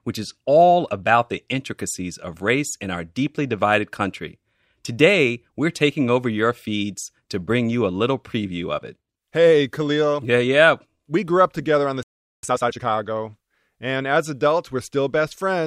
which is all about the intricacies of race in our deeply divided country. Today, we're taking over your feeds to bring you a little preview of it. Hey, Khalil. Yeah, yeah we grew up together on the south side of Chicago. And as adults, we're still best friends,